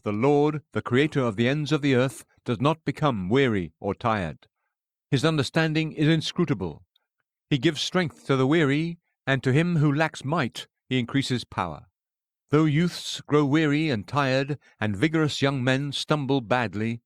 the Lord, the Creator of the ends of the earth, does not become weary or tired. His understanding is inscrutable. He gives strength to the weary, and to him who lacks might, he increases power. Though youths grow weary and tired, and vigorous young men stumble badly,